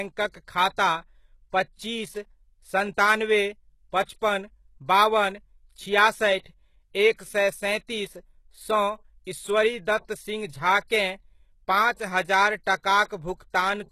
बैङ्कक खाता पच्चीस, सन्तानबे, पचपन, बावन, छिआसठि, एक सए सैंतीस सँ ईश्वरीदत्त सिंह झा केँ, पाँच हजार टकाक भुकतान